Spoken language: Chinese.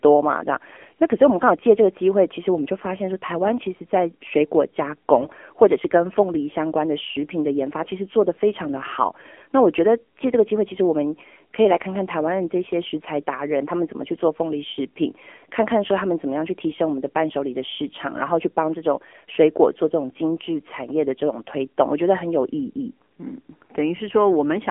多嘛，这样。那可是我们刚好借这个机会，其实我们就发现说，台湾其实在水果加工或者是跟凤梨相关的食品的研发，其实做的非常的好。那我觉得借这个机会，其实我们可以来看看台湾这些食材达人他们怎么去做凤梨食品，看看说他们怎么样去提升我们的伴手礼的市场，然后去帮这种水果做这种精致产业的这种推动，我觉得很有意义。嗯，等于是说，我们想